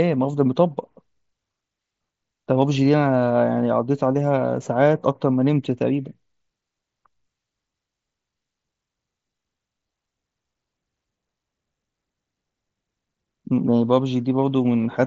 افضل مطبق ده بابجي دي انا يعني قضيت عليها ساعات اكتر ما نمت تقريبا م- يعني بابجي دي برضو من حياتي